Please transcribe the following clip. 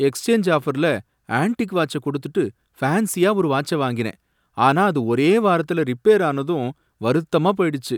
Exchange ஆஃபர்ல antique வாட்ச்ச கொடுத்துட்டு ஃபேன்சியா ஒரு வாட்ச வாங்கினேன், ஆனா அது ஒரே வாரத்துல ரிப்பேரானதும் வருத்தமா போயிடுச்சு.